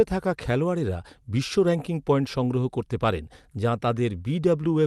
থাকা খেলোয়াড়েরা বিশ্ব র‍্যাঙ্কিং পয়েন্ট সংগ্রহ করতে পারেন, যা তাঁদের বি.ডব্লিউ.এফ